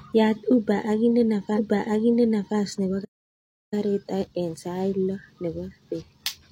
Yat uber akinde nafas nebo karit en sait lo nebo bet